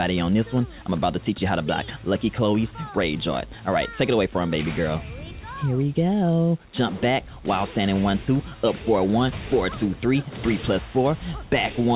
on this one, I'm about to teach you how to block Lucky Chloe's Rage Art. Alright, take it away from baby girl. Here we go. Jump back, while standing one, two, up four, one, four, two, three, three plus four, back one,